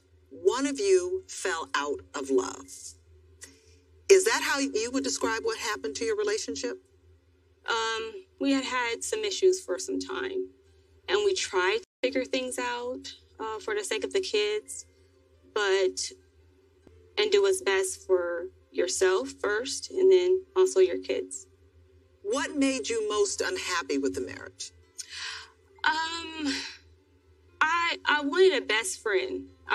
one of you fell out of love. Is that how you would describe what happened to your relationship? Um, we had had some issues for some time, and we tried to figure things out uh, for the sake of the kids, but and do what's best for yourself first, and then also your kids. What made you most unhappy with the marriage? I wanted a best friend.